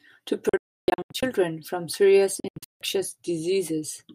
to protect young children from serious infectious diseases.